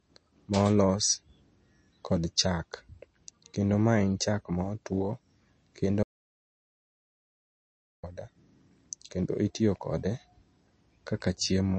ma olos kod chak. Kendo mae en cha ma otwo, kendo poda. Kendo itiyo kode kaka chiemo,